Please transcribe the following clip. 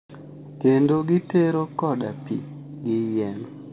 Kendo gitero koda pi gi yien.